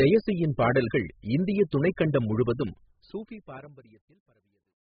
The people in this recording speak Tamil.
ஜெயசியின் பாடல்கள் இந்திய துணைக்கண்டம் முழுவதும் சூஃபி பாரம்பரியத்தில் பரவியது.